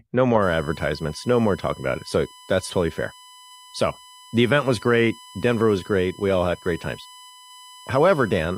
No more advertisements. No more talking about it. So that's totally fair. So the event was great. Denver was great. We all had great times. However, Dan,